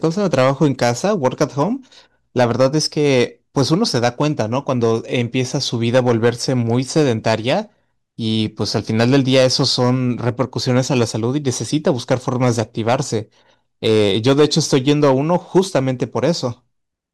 ¿cómo se llama? Trabajo en casa, work at home. La verdad es que pues uno se da cuenta, ¿no? Cuando empieza su vida a volverse muy sedentaria. Y pues al final del día eso son repercusiones a la salud y necesita buscar formas de activarse. Eh, yo de hecho estoy yendo a uno justamente por eso.